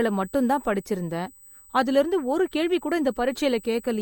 மட்டும்தான் படிச்சிருந்தேன்... அதுலயிருந்து ஒரு கேள்வி கூட இந்த பரிட்சைல கேக்கலியே...